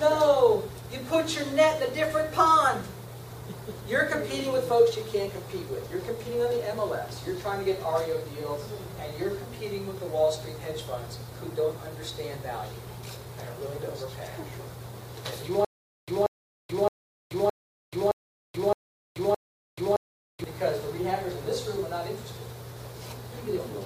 No. You put your net in a different pond. You're competing with folks you can't compete with. You're competing on the MLS. You're trying to get REO deals, mm-hmm. and you're competing with the Wall Street hedge funds who don't understand value and are willing to overpay. If you want Because the rehabbers in this room are not interested.